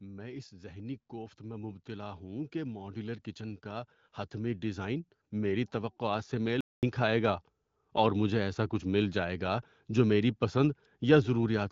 میں اس ذہنی کوفت میں مبتلا ہوں کہ ماڈیولر کچن کا حتمی ڈیزائن میری توقعات سے میل نہیں کھائے گا، اور مجھے ایسا کچھ مل جائے گا جو میری پسند یا ضروریات